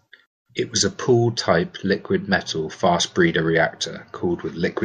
It was a pool-type liquid-metal fast breeder reactor cooled with liquid